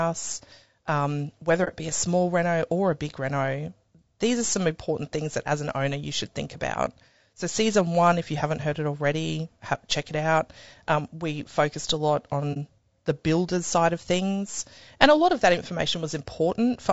house, um, whether it be a small reno or a big reno. These are some important things that, as an owner, you should think about. So, season one, if you haven't heard it already, check it out. Um, we focused a lot on the builder's side of things. And a lot of that information was important for